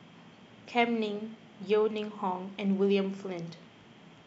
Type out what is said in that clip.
Kam Ning Yeo Ning Hong and William Flint